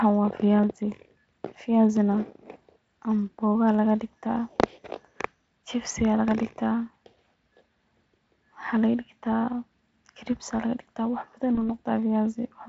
wa fayasi, fayasina amboga aya lagadigta, jibsi aya lagadigta waxa lagadigta ciribis aya lagadigta wax badan ayu noqda fayasi.